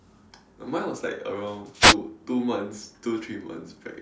mine was like around two two months two three months back